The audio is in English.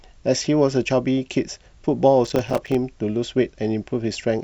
as he was a chubby kids football also helped him to lose weight and improve his strength